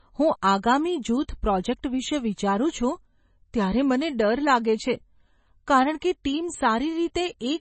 હું આગામી જૂથ પ્રોજેક્ટ વિશે વિચારું છું ત્યારે મને ડર લાગે છે કારણ કે ટીમ સારી રીતે